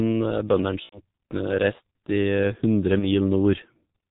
ne bøndene tne reiste i hundre mil nord,